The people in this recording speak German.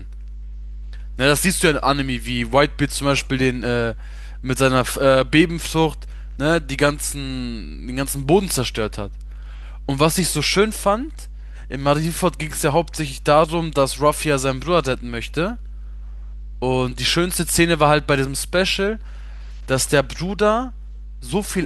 Ja, das siehst du ja in Anime, wie Whitebeard zum Beispiel den, äh, mit seiner äh, Bebenfrucht, ne, die ganzen, den ganzen Boden zerstört hat. Und was ich so schön fand, in Marineford ging es ja hauptsächlich darum, dass Ruffy ja seinen Bruder retten möchte. Und die schönste Szene war halt bei diesem Special, dass der Bruder so viel